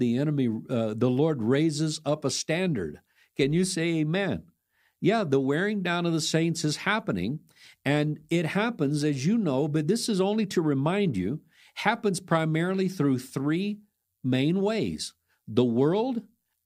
the enemy, uh, the Lord raises up a standard. Can you say amen? Yeah, the wearing down of the saints is happening, and it happens, as you know, but this is only to remind you, happens primarily through three main ways the world,